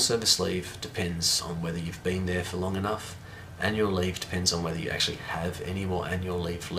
service leave depends on whether you've been there for long enough. Annual leave depends on whether you actually have any more annual leave